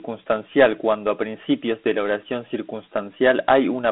circunstancial cuando a principios de la oración circunstancial hay una